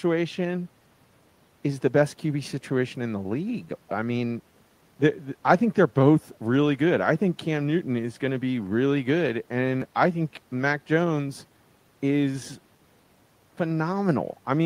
situation is the best QB situation in the league. I mean, the, I think they're both really good. I think Cam Newton is going to be really good, and I think Mac Jones is phenomenal. I mean,